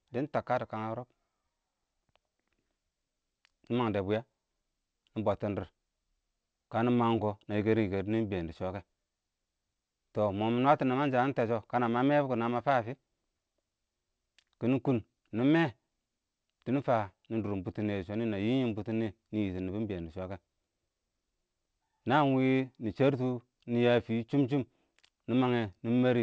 dɪ təp kə dɪ kəng yɔrɔb, ɪng məndɛ bʊwɛ, ɪng bʊtʊn dɪr, kənɪ məghɪm kɔ nə yɪkɛrɪn yɪkɛ nɪɪng bɛɛn dɪ shɔ kɛ, tɔɪng mɔɔ mɪ nwətɔ nɪməngshə ɪng təshɔ kənə mə mɛbɔ, nə mə fəə ə fɪ? kɪnɪ kʊn nɪ mɛ, dɪ nɪ fəə nɪ dʊrrʊn bʊtʊnnɪyɛ dɪ shɔnɪ, nɪyɛdɪ shɪ nɪ ɪng nɪ bɛɛn dɪ shɔ wɛ, nəən wɪɪ nɪ shɛɛrtʊ nɪ yə fɪ chɪmchɪm, nɪ məghɛ nɪ mɛrɪ,